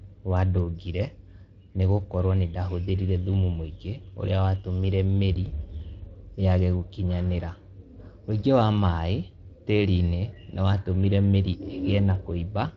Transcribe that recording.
wa ndũngire, nĩ gũkorwo nĩ ndahũthĩrire thumu mwĩngĩ ũrĩa wa tũmire mĩri yage gũkinyanĩra, wĩngĩ wa maaĩ wa maaĩ tĩrinĩ nĩ watũmire mĩri ĩgĩe na kũimba